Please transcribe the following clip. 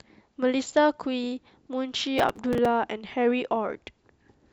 Melissa Kwee Munshi Abdullah and Harry Ord